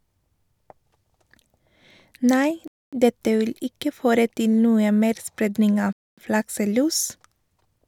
Nei, dette vil ikke føre til noe mer spredning av lakselus